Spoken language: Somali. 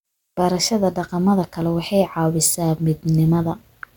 Barashada dhaqamada kale waxay caawisaa midnimada.